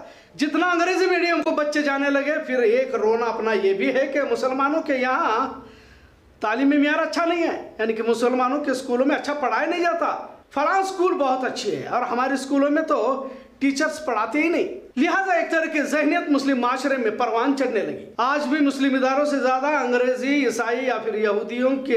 जितना अंग्रेजी मीडियम को बच्चे जाने लगे फिर एक रोना अपना ये भी है कि मुसलमानों के यहाँ तालीमी मैार अच्छा नहीं है यानी कि मुसलमानों के स्कूलों में अच्छा पढ़ाया नहीं जाता फरान स्कूल बहुत अच्छी है और हमारे स्कूलों में तो टीचर्स पढ़ाते ही नहीं लिहाजा एक तरह की जहनीत मुस्लिम माशरे में परवान चढ़ने लगी आज भी मुस्लिम इदारों से ज्यादा अंग्रेजी ईसाई या फिर यहूदियों के